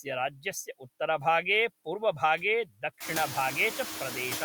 राज्यस्य उत्तरभागे पूर्वभागे दक्षिणभागे च प्रदेशाः